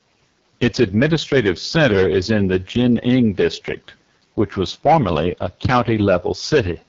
Its administrative centre is in Jining District, which was formerly a county-level city.